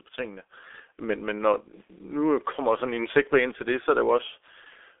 på tingene. Men, men når nu kommer sådan en segway ind til det, så er det jo også,